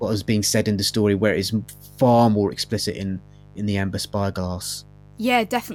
what was being said in the story, where it is far more explicit in in the Amber Spyglass. Yeah, definitely.